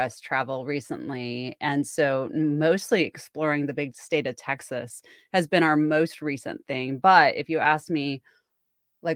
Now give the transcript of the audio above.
travel recently. And so, mostly exploring the big state of Texas has been our most recent thing. But if you ask me, like,